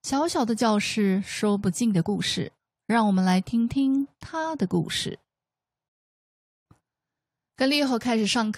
小小的教室说不尽的故事。让我们来听听他的故事。跟立后开始上